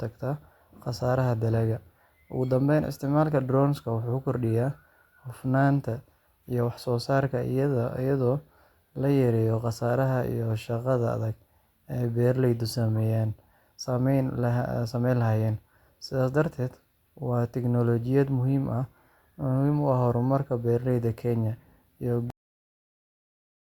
hortagta khasaaraha dalagga. Ugu dambeyn, isticmaalka drones-ka wuxuu kordhiyaa hufnaanta iyo wax-soo-saarka iyadoo la yareeyo khasaaraha iyo shaqada adag ee beeralaydu samayn lahaayeen gacanta. Sidaas darteed, waa tiknoolajiyad muhiim u ah horumarka beeralayda Kenya iyo guud